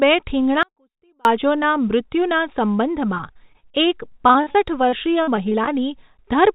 બે ઠીંગણા કુસ્તીબાજોના મૃત્યુના સંબંધમાં એક પાંસઠ વર્ષીય મહિલાની